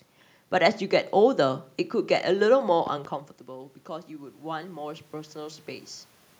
but as you get older it could get a little more uncomfortable because you would want more personal space